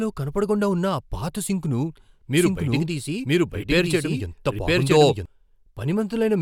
కనపడకుండా ఉన్న ఆ పాత సింక్ను మీరు బయటికి తీసి, రిపేర్ చేయటం ఎంత బాగుందో. పనిమంతులైన